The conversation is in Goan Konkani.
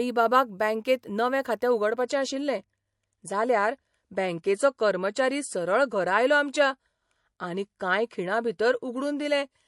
बाबाक बँकेंत नवें खातें उगडपाचें आशिल्लें. जाल्यार, बँकेचो कर्मचारी सरळ घरा आयलो आमच्या, आनी कांय खिणांभीतर उगडून दिलें